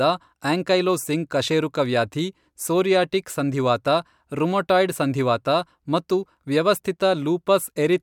ankylosing ಕಶೇರುಕವ್ಯಾಧಿ, psoriatic ಸಂಧಿವಾತ, rheumatoid ಸಂಧಿವಾತ ಮತ್ತು ವ್ಯವಸ್ಥಿತ ಲೂಪಸ್